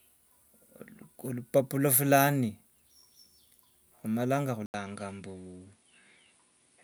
olupapulo fulani khumalanga khulanga mbu